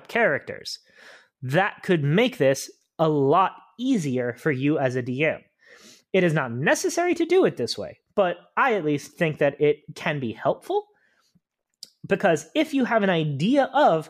characters, that could make this a lot easier for you as a DM. It is not necessary to do it this way, but I at least think that it can be helpful because if you have an idea of